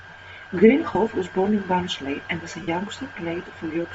Greenhoff was born in Barnsley, and as a youngster played for Yorkshire